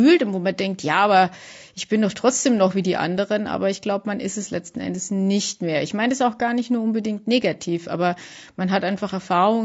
fühlt und wo man denkt, ja, aber ich bin doch trotzdem noch wie die anderen. Aber ich glaube, man ist es letzten Endes nicht mehr. Ich meine das auch gar nicht nur unbedingt negativ, aber man hat einfach Erfahrungen